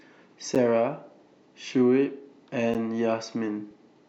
Sarah Shuib and Yasmin